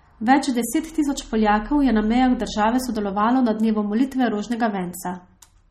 Več deset tisoč Poljakov je na mejah države sodelovalo na dnevu molitve rožnega venca.